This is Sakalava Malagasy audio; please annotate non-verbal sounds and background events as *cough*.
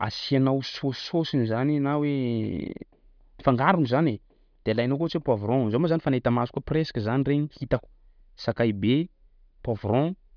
asianao saosisaosiny zany na hoe *hesitation* *noise* fangarony zany e, de alainao koa ohatsy hoe poivron zaho moa zany fa nahita maso koa presque zany regny hitako, sakay be, poivron,